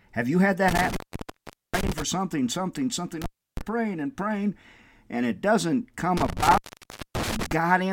Have you had that something, something, something? praying and praying, and it doesn't come God